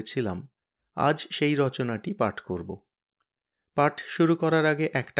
করেছিলাম আজ সেই রচনাটি পাঠ করব পাঠ শুরু করার আগে একটা